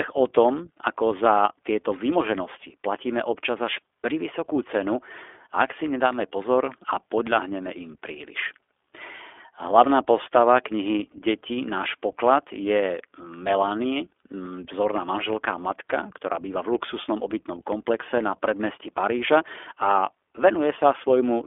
o tom, ako za tieto vymoženosti platíme občas až vysokú cenu, ak si nedáme pozor a podľahneme im príliš. Hlavná postava knihy Deti, náš poklad je Melanie, mm, vzorná manželka a matka, ktorá býva v luxusnom obytnom komplexe na predmestí Paríža a venuje sa svojmu